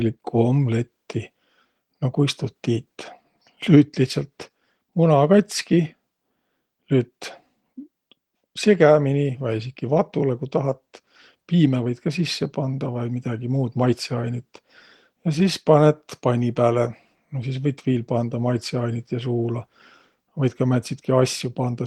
Harilikku omletti, no kuis tuud tiit? Lüüt lihtsält muna katski, lüüt segämini vai esiki vatulõ, ku tahat. Piimä võit ka sisse pandaq vai midägi muud, maitsõainit, ja sis panõt panni pääle. Ja sis võit viil pandaq maitsõainit ja suula. Võit ka määntsitki asjo pandaq